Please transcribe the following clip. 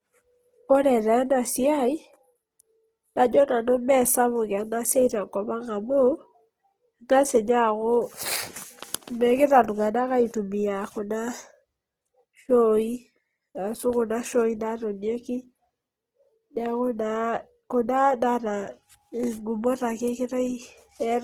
Ore taa ena siai. kajo nanu ime sapuk e a siai tenkop ang amu, keng'as ninyee aaku megirae iltunganak aitumia Kuna shooi, aashu Kuna shoi natonieki. kuna naata igumot ake eetae